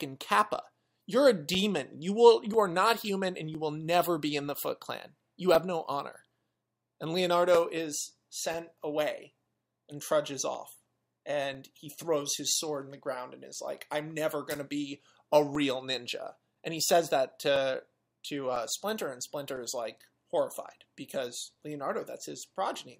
Kappa. You're a demon. You, will, you are not human, and you will never be in the Foot Clan. You have no honor. And Leonardo is sent away and trudges off and he throws his sword in the ground and is like, "I'm never gonna be a real ninja." And he says that to to uh, Splinter, and Splinter is like horrified because Leonardo, that's his progeny,